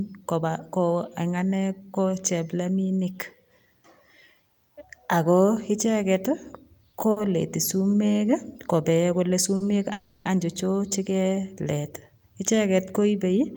kopa ko eng anne ko chepleminik. Ago icheget, koleti sumek kopee kole sumek anyacho chekelet. Icheget koipei